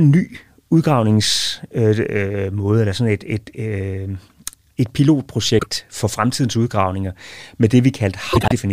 en ny udgravningsmåde, øh, øh, måde, eller sådan et, et øh, et pilotprojekt for fremtidens udgravninger med det, vi kaldte high